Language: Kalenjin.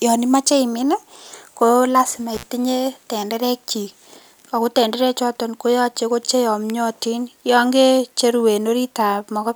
imoche imin ko lasima itinye tenderekyik ak ko tenderechoton koyoche ko cheyomnyotin Yoon kecheru en oriitab